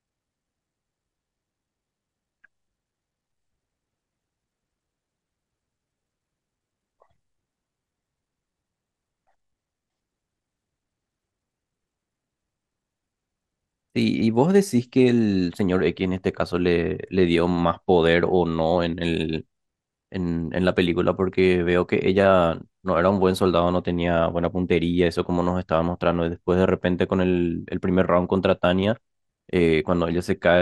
Y, y vos decís que el señor X en este caso le, le dio más poder o no en el, en, en la película porque veo que ella no era un buen soldado, no tenía buena puntería, eso como nos estaba mostrando. Y después de repente con el, el primer round contra Tania, eh, cuando ella se